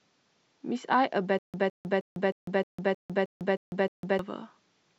Miss I abetted lover